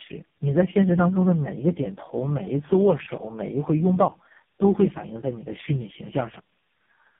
实，你在现实当中的每一个点头、每一次握手、每一回拥抱，都会反映在你的虚拟形象上。